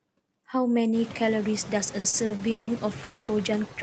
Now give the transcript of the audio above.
how many calories does a serving of Rogan